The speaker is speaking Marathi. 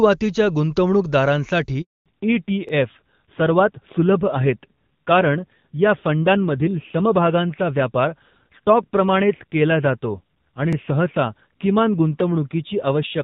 सुरुवातीच्या गुंतवणूकदारांसाठी ई.टी.एफ. सर्वात सुलभ आहेत कारण या फंडांमधील समभागांचा व्यापार स्टॉकप्रमाणेच केला जातो आणि सहसा किमान गुंतवणुकीची आवश्यकता